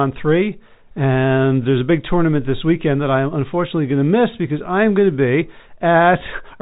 on three. And there's a big tournament this weekend that I'm unfortunately going to miss because I am going to be at